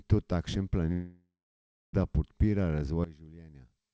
to takšen planet, morda podpira razvoj življenja.